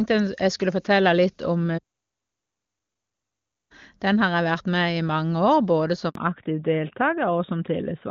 tenkte en jeg skulle fortelle litt om Den har jeg vært med i i mange år, både som aktiv deltager og som tillitsvalgt.